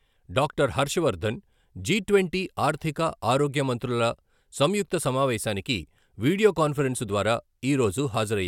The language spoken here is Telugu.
డాక్టర్ హర్షవర్ధన్ జి ట్వంటీ ఆర్ధిక, ఆరోగ్య మంత్రుల సంయుక్త సమావేశానికి వీడియో కాన్ఫరెన్సు ద్వారా ఈరోజు హాజరయ్యారు.